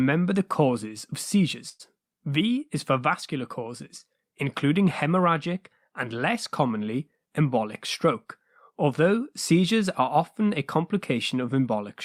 remember the causes of seizures. V is for vascular causes, including hemorrhagic and less commonly embolic stroke, although seizures are often a complication of embolic